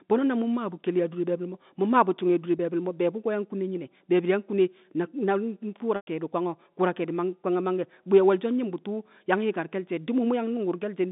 Fo̱no̱ na mu̱ mmaa bu̱ keli adure be̱e̱bi̱l mo̱, mu̱ mmaa bu̱ su̱nge̱ adure be̱e̱bi̱l mo̱ di̱, be̱e̱bu̱ ko̱ yang kune nyi̱ne̱? be̱e̱bu̱ yang kune na ku̱u̱ra ke̱e̱du̱ kwange̱ o̱? Ku̱u̱ra ke̱e̱di̱ wu̱ kwange̱ mangke̱. Bwi̱ye̱ wo̱lsho̱ nyi̱m bu̱ tu̱u̱ yang yɪkarke̱l she̱, di̱ mu̱ mu̱ yang nu̱ngku̱rke̱l shẹ